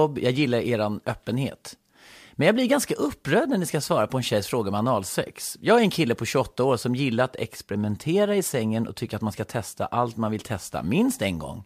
jobb. Jag gillar er öppenhet. Men jag blir ganska upprörd när ni ska svara på en tjejs fråga om analsex. Jag är en kille på 28 år som gillar att experimentera i sängen och tycker att man ska testa allt man vill testa minst en gång.